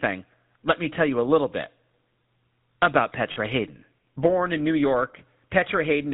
anything, let me tell you a little bit about Petra Haden. Born in New York Petra Haden